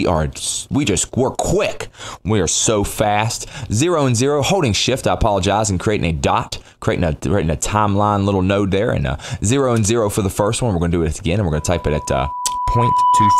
are we just we're quick. We are so fast. Zero and zero, holding shift. I apologize, and creating a dot, creating a creating a timeline little node there, and uh, zero and zero for the first one. We're gonna do it again, and we're gonna type it at uh, 0.25